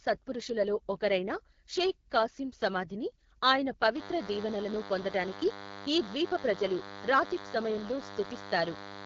సత్పురుషులలో ఒకరైన షేక్ కాసిమ్ సమాధిని ఆయన పవిత్ర దీవెనలను పొందడానికి ఈ ద్వీప ప్రజలు రాతీబ్ సమయంలో స్తుతిస్తారు.